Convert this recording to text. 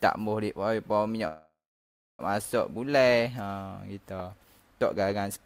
tak mahu olive oil Bawa minyak masak boleh ha, gitu Tok garam